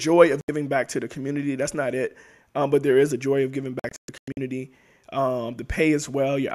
joy of giving back to the community. That's not it. Um, but there is a joy of giving back to the community. Um, the pay as well. You're